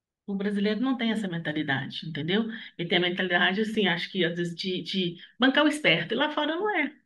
O brasileiro não tem essa mentalidade, entendeu? Ele tem a mentalidade, assim, acho que às vezes de, de bancar o esperto. E lá fora não é.